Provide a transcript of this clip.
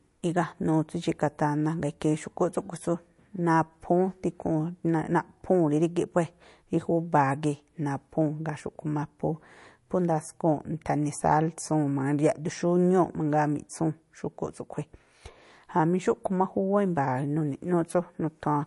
igájnuu tsú chikatáná, jngáa̱ ikhiin xu̱kúꞌ tsúꞌkhui̱ tsú naphúún tikhuun, naꞌphuu̱n rí rígíꞌ puée̱, rí júba̱a gii̱ naphúu̱, jngáa̱ xúꞌkhui̱ má phú phú ndaskuu̱nꞌ mi̱tha̱ni̱ sálsuu̱n jma̱a yaꞌduxúñúu̱ꞌ mangaa miꞌtsúu̱n xu̱kúꞌ tsúꞌkhui̱. Jamí xúꞌkhui̱ má júwá, nu̱ni̱ꞌnúúꞌ tsú nu̱thu̱un